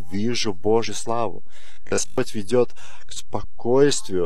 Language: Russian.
увижу Божью славу. Господь ведет к спокойствию,